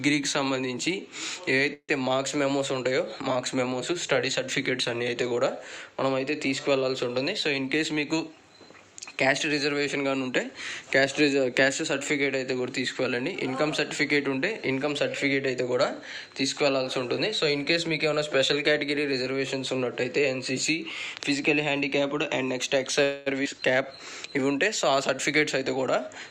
డిగ్రీకి సంబంధించి ఏవైతే మార్క్స్ మెమోస్ ఉంటాయో మార్క్స్ మెమోస్ స్టడీ సర్టిఫికేట్స్ అన్నీ అయితే కూడా మనం అయితే తీసుకువెళ్లాల్సి ఉంటుంది సో ఇన్ కేస్ మీకు క్యాస్ట్ రిజర్వేషన్ కానీ ఉంటే క్యాస్ట్ రిజర్ క్యాస్ట్ సర్టిఫికేట్ అయితే కూడా తీసుకువెళ్ళండి ఇన్కమ్ సర్టిఫికేట్ ఉంటే ఇన్కమ్ సర్టిఫికేట్ అయితే కూడా తీసుకువెళ్లాల్సి ఉంటుంది సో ఇన్ కేస్ మీకు ఏమైనా స్పెషల్ కేటగిరీ రిజర్వేషన్స్ ఉన్నట్టయితే NCC physical handicapped and next ex service cap ఇవి ఉంటే సో ఆ సర్టిఫికేట్స్ అయితే కూడా